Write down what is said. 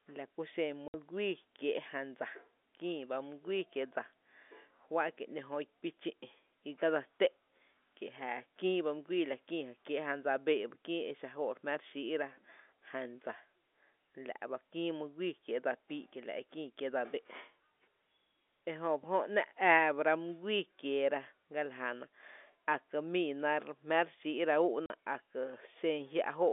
La kú xen mý guíí kiéé’ dsa, kïí bá mý guíí kiéé’ dsa, jö i píí’ chï’ i ga dse té’n, kie’ jää kïí ba mý guíí kiéé’, kie’ la kïï e kiee’ jan dsa béé’ ba kïï mý guíí kié’ i i, kie’ a exa jóó re jmⱥⱥ’ re xíí’ra jan dsa, la’ ba k¨*iï my guíí kiee’ dsa píí’ kie la kïï kiee’ dsa bee’ e jöba jö, ‘ná’ re ⱥⱥ ba rá mý guíí kieera ga la jana a ká’ míína re jmⱥ’ re xíí’ra úú’na a ka xen jia’ jóó’